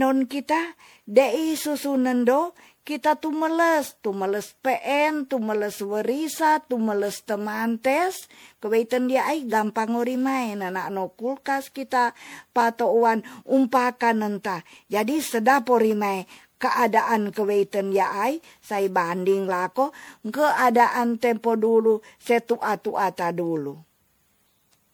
kita dei susu nendo kita tumeles. tumeles peen, tumeles werisa tumeles te mantes keweiten yaai gampang o rimae nana no kulkas kita patowan um paka nen ta jadi sedap o rimae kaadaan keweiten yaai saibanding lako ngkeadaan tempo dulu se tua tua ta dulu